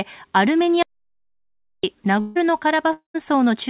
アルメニ地、ナルノカラバ争の仲